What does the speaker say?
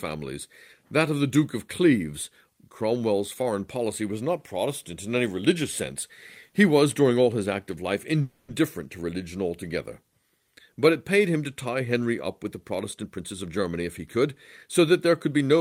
families, that of the Duke of Cleves. Cromwell's foreign policy was not Protestant in any religious sense. He was, during all his active life, indifferent to religion altogether but it paid him to tie Henry up with the Protestant princes of Germany if he could, so that there could be no